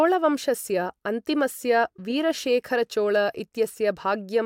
चोळवंशस्य अन्तिमस्य वीरशेखरचोळ इत्यस्य भाग्यं